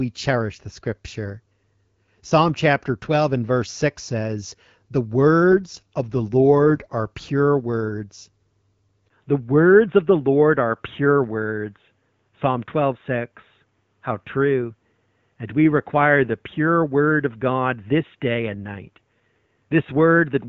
we cherish the Scripture. Psalm chapter 12 and verse 6 says, The words of the Lord are pure words. The words of the Lord are pure words. Psalm 12, 6. How true. And we require the pure word of God this day and night. This word that